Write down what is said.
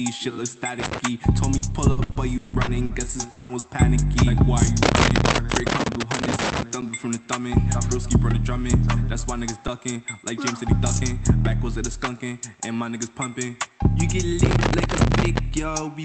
shit look staticky Told me pull up, but you running, guess this was panicky Like why are you running? Straight con blue hunters, thunder from the thumbing. Broski running ducking, like James City ducking. Backwards at the skunking, and my niggas pumping. You get lit like a big yo, we